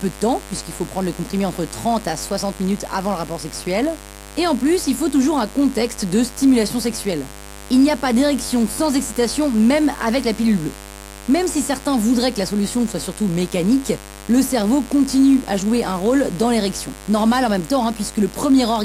peu de temps, puisqu'il faut prendre le comprimé entre 30 à 60 minutes avant le rapport sexuel. Et en plus, il faut toujours un contexte de stimulation sexuelle. Il n'y a pas d'érection sans excitation, même avec la pilule bleue. Même si certains voudraient que la solution soit surtout mécanique, le cerveau continue à jouer un rôle dans l'érection. Normal en même temps, hein, puisque le premier organe